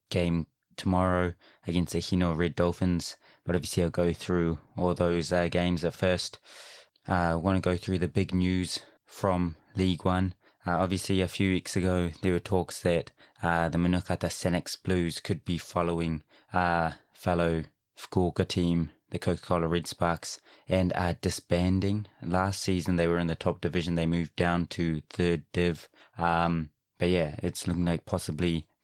Game tomorrow against the Hino Red Dolphins. But obviously, I'll go through all those uh, games at first. I uh, want to go through the big news from League One. Uh, obviously, a few weeks ago, there were talks that uh, the Munakata Sanix Blues could be following fellow Fukuoka team the Coca Cola Red Sparks, and are disbanding. Last season they were in the top division, they moved down to third div. Um, but yeah, it's looking like possibly